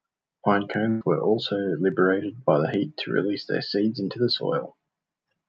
Pinecones were also liberated by the heat to release their seeds into the soil.